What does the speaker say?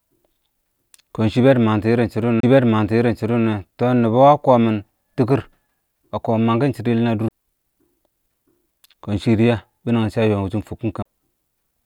kɔɔn shɪ bɛ dɪ məngtɔ shɪdɔ wɪnɛ wɛ, tɔ ɪng nɪbɔ wɔ ə kɔmɪn tɪkɪr ə kɔmɪn mənghɪn shɪdɔ yɪlɪn ə dʊrtɪmɛ, kɪ shɪdɪ yə shɪ a bɪnɛng wɪ shɪ ə yɔɔm fʊnkɪn kəmbɪr